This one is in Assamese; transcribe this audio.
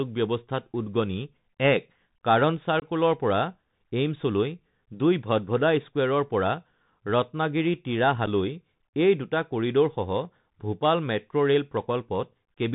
ব্যৱস্থাত উদ্গনি ১ কাৰণ্ড চাৰ্কোলৰ পৰা এইমছলৈ ২ ভদভদা স্কোৱেৰৰ পৰা ৰত্মাগিৰি তিৰাহালৈ এই দুটা কৰি়ডৰসহ ভূপাল মেট্ৰ ৰেল প্ৰকল্পত